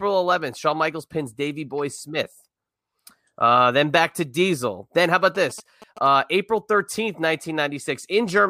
April 11th, Shawn Michaels pins Davy Boy Smith. Uh, then back to Diesel. Then how about this? Uh, April 13th, 1996, in